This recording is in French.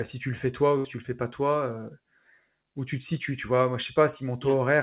si, tu le fais toi ou si tu le fais pas toi. Euh, ou où tu te situes, tu vois. Moi, je sais pas si mon taux mm. horaire